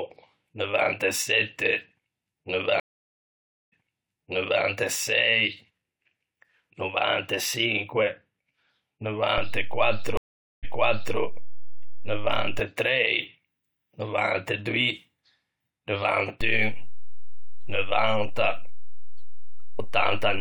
100,99,98,97,96,95,94,93,92,91,90,89,88,87,86.